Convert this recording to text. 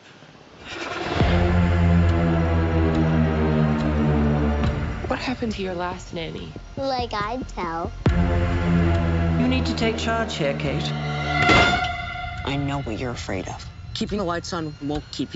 What happened to your last nanny? Like I'd tell. You need to take charge here, Kate. I know what you're afraid of. Keeping the lights on won't keep